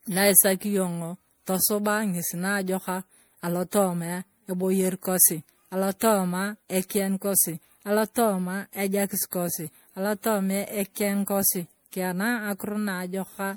Naisaki yong’o tosuba ng’esi na ajokak alotoma eboyer kosi, alotoma ekiyan kosi, alotoma ajokis kosi, alotoma ekiyan kosi, akiyana ng’akiro naajoka